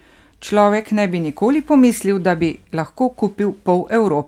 Človek ne bi nikoli pomislil, da bi lahko kupil pol Evrope!